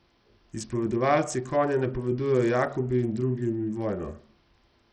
Izpovedovalci Konja napovejo Jakobu in drugim vojno.